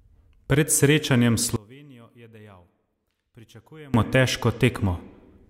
Pred srečanjem s Slovenijo je dejal: "Pričakujemo težko tekmo.